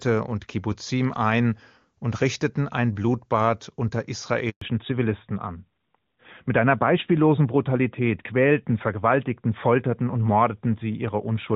und Kibbuzim ein und richteten ein Blutbad unter israelischen Zivilisten an. Mit einer beispiellosen Brutalität quälten, vergewaltigten, folterten und mordeten sie ihre unschuldigen